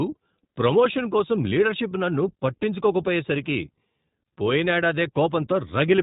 promotion కోసం leadership నన్ను పట్టించుకోకపోయేసరికి పోయినేడాది కోపంతో